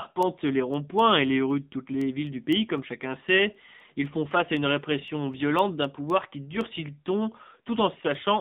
arpentent les ronds-points et les rues de toutes les villes du pays, comme chacun sait. Ils font face à une répression violente d'un pouvoir qui durcit le ton tout en se sachant